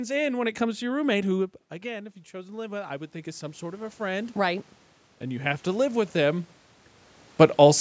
end when it comes to your roommate, who, again, if you chose to live with, I would think is some sort of a friend. Right. And you have to live with them, but also